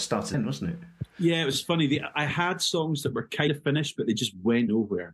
starting again, wasn't it? Yeah, it was funny. The, I had songs that were kind of finished, but they just went nowhere.